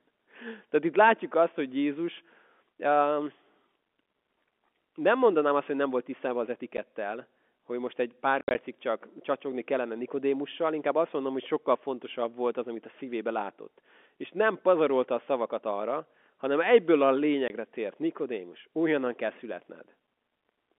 Tehát itt látjuk azt, hogy Jézus um, nem mondanám azt, hogy nem volt tisztában az etikettel, hogy most egy pár percig csak csacsogni kellene Nikodémussal, inkább azt mondom, hogy sokkal fontosabb volt az, amit a szívébe látott. És nem pazarolta a szavakat arra, hanem egyből a lényegre tért. Nikodémus, újonnan kell születned.